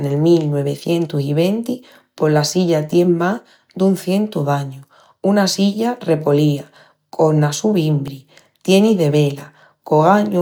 nel mil nuevicientus i venti, pos la silla tien más dun cientu d'añus. Una silla repolía cona su bimbri, tienis de ve-la! Qu'ogañu